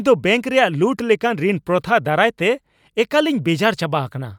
ᱤᱧᱫᱚ ᱵᱮᱹᱝᱠ ᱨᱮᱭᱟᱜ ᱞᱩᱴ ᱞᱮᱠᱟᱱ ᱨᱤᱱ ᱯᱨᱚᱛᱷᱟ ᱫᱟᱨᱟᱭᱛᱮ ᱮᱠᱟᱞᱤᱧ ᱵᱮᱡᱟᱨ ᱪᱟᱵᱟ ᱟᱠᱟᱱᱟ ᱾